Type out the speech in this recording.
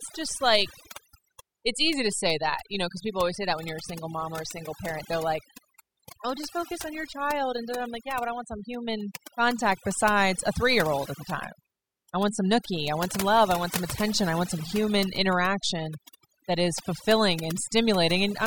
just like, it's easy to say that, you know, because people always say that when you're a single mom or a single parent. They're like, oh, just focus on your child. And I'm like, yeah, but I want some human contact besides a three year old at the time. I want some nookie. I want some love. I want some attention. I want some human interaction that is fulfilling and stimulating. And I'm,